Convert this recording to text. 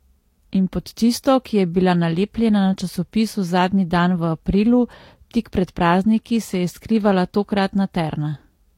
In pod tisto, ki je bila nalepljena na časopisu zadnji dan v aprilu, tik pred prazniki, se je skrivala tokratna Terna.